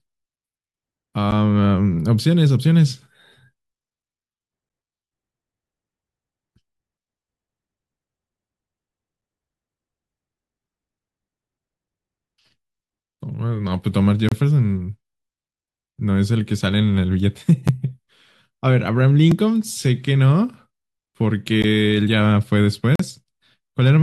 Um, um, opciones, opciones. No, no, pues Thomas Jefferson no es el que sale en el billete. A ver, Abraham Lincoln, sé que no, porque él ya fue después. ¿Cuál era